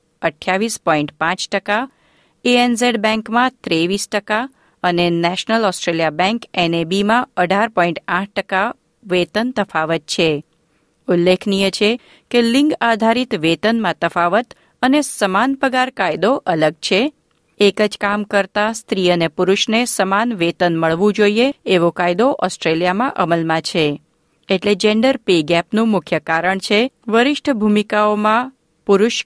અઠ્યાવીસ પોઈન્ટ પાંચ ટકા એએનઝેડ બેંકમાં ત્રેવીસ ટકા અને નેશનલ ઓસ્ટ્રેલિયા બેંક એનએબીમાં અઢાર પોઈન્ટ આઠ ટકા વેતન તફાવત છે ઉલ્લેખનીય છે કે લિંગ આધારિત વેતનમાં તફાવત અને સમાન પગાર કાયદો અલગ છે એક જ કામ કરતા સ્ત્રી અને પુરુષને સમાન વેતન મળવું જોઈએ એવો કાયદો ઓસ્ટ્રેલિયામાં અમલમાં છે એટલે જેન્ડર પે ગેપનું મુખ્ય કારણ છે વરિષ્ઠ ભૂમિકાઓમાં પુરુષ